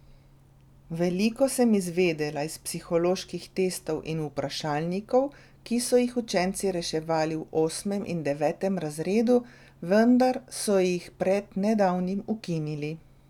Veliko sem izvedela iz psiholoških testov in vprašalnikov, ki so jih učenci reševali v osmem in devetem razredu, vendar so jih pred nedavnim ukinili.